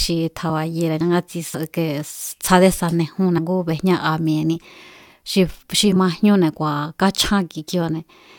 xi tja̱ba̱ yera̱ ñangátsi tsjádé sanejúnne̱ a̱ngú bejñá'a mi̱e̱i̱ni xi xi majñúne̱ te̱ku̱a̱ káchján kikioo̱ne̱